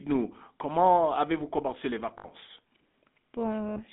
dites-nous, comment avez-vous commencé les vacances Bon, j'ai